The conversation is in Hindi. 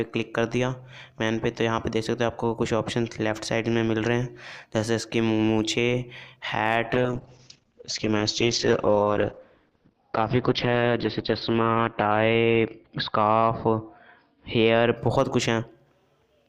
क्लिक कर दिया मैन पे तो यहाँ पे देख सकते हो आपको कुछ ऑप्शन लेफ़्ट साइड में मिल रहे हैं जैसे इसकी मूछे हैट इसके मैसेज और काफ़ी कुछ है जैसे चश्मा टाई स्काफ हेयर बहुत कुछ है